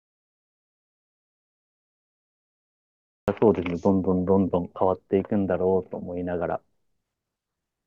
らそうですね。どんどんどんどん変わっていくんだろうと思いながら。